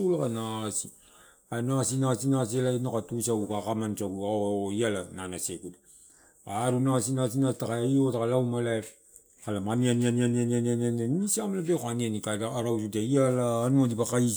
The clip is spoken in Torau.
kai nasi, kainasi, nasi, nasi ela inau kai tusaga kai akamanusagu oh ala nasi nasiegu kai aru nasi, nasi nasi taka ioua taka lauma ela kalama ani ani ani ani ini siamela beau kai aniani kar arausudia iala anua dipa kaisi